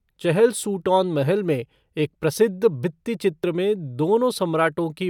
Chehel Sotoun महल में एक प्रसिद्ध भित्ति चित्र में दोनों सम्राटों की